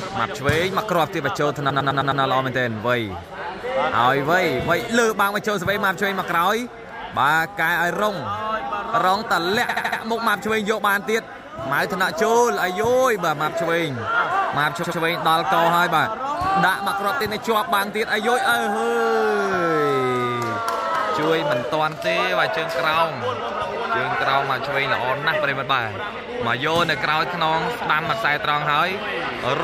មកឆ្វេងមកគ្រាប់ទៀតបញ្ចូលថ្នាល់ល្អមែនទែនវៃឲ្យវៃវៃលើបាំងបញ្ចូលស្វ័យមកឆ្វេងមកក្រោយបាទកែឲ្យរងរងតលាក់មុខមកឆ្វេងយកបានទៀតម៉ៅថ្នាក់ចូលអាយយបាទមកឆ្វេងមកឆ្វេងដល់កហើយបាទដាក់មកគ្រាប់ទៀតនេះជាប់បាំងទៀតអាយយអើហើយជួយមិនតាន់ទេបាទជើងក្រោមជើងត្រង់មកឆ្វេងល្អណាស់ប្រិមត្តបាទមកយោនៅក្រោយខ្នងស្ដាំមកខ្សែត្រង់ហើយរ